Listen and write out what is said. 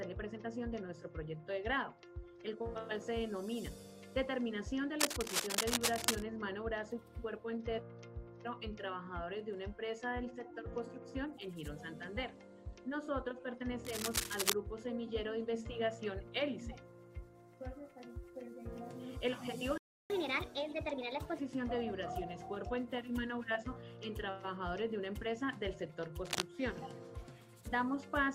hacerle presentación de nuestro proyecto de grado, el cual se denomina Determinación de la exposición de vibraciones mano, brazo y cuerpo entero en trabajadores de una empresa del sector construcción en Girón Santander. Nosotros pertenecemos al grupo semillero de investigación Hélice. Pues, el objetivo general es determinar la exposición de vibraciones cuerpo entero y mano brazo en trabajadores de una empresa del sector construcción. Damos paso